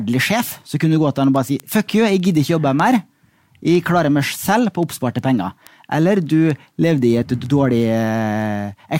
sjef, så kunne du gå til han og bare si fuck you, jeg gidder ikke jobbe mer. Jeg klarer meg selv på oppsparte penger. Eller du levde i et dårlig eh,